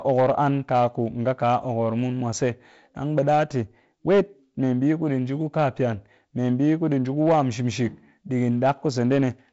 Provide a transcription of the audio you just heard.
okor mun kaku nga ƙɨ okor mun mwase, ɗang ɓe ɗa tɨ wet mee mbii ku ɗi nji ku kaa piyan, mee mbii ku ɗi nji ku wam shimsik ɗigin ɗak kusen ndee ni